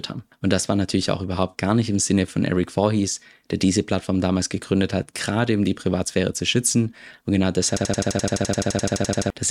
haben. Und das war natürlich auch überhaupt gar nicht im Sinne von Eric Voorhees, der diese Plattform damals gegründet hat, gerade um die Privatsphäre zu schützen. Und genau deshalb dass